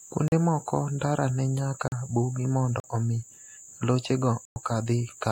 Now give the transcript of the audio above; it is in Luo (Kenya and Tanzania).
Kuonde moko ndara ne nyaka bugi mondo omi loche go okadhi